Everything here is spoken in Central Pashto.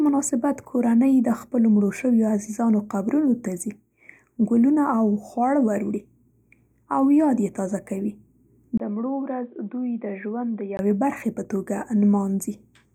مناسبت، کورنۍ د خپلو مړو شویو عزیزانو قبرونو ته ځي، ګلونه او خواړه ور وړي او یاد یې تازه کوي. د مړو ورځ دوی د ژوند دیوې برخې په توګه نمانځي.